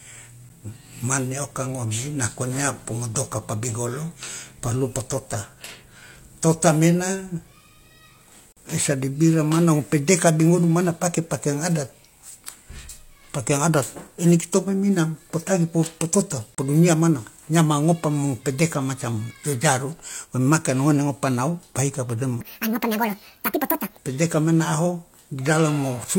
man neoka ngomi nako nyawa po modoka pa bigolo parlu pa tota toa mena bisa di bilang ngopedeka bi ngodu pake pakeang adat ini kitong meminang potagi po tota po nyawa manga ngopa mang pedeka macam jojaru ngone ngopa nau pahika podemo an ngopa mia golo tapi potota pedeka man naaho di dalam o